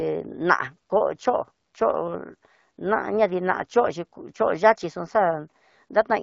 na ku chó, chó nadina choxi choyaxhi xonxa ndataini